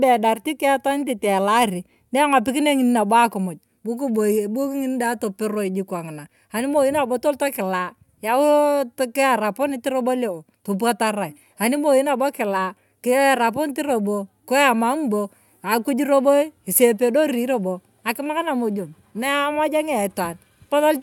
be idarit ikeetaan nitete elaari niengopikinia ngini nabo akmuj bung'ini dai topero jik kong'ina animoi nabo tonyou kilaa yau kiarapunit rolo leo topwatarai animei nabo kilaa kiaroponit robo kwa emama bo akuju robo ng'esi epedori robo. ng'akimak namojang'ina mojong'ia itaan apasal